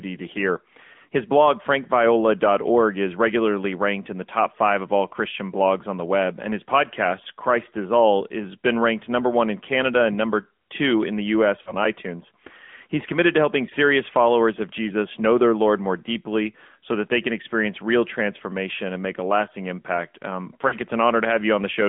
to Here. His blog, frankviola.org, is regularly ranked in the top five of all Christian blogs on the web, and his podcast, Christ is All, has been ranked number one in Canada and number two in the U.S. iTunes. He's committed to helping serious followers of Jesus know their Lord more deeply so that they can experience real transformation and make a lasting impact. Um, Frank, it's an honor to have you on the show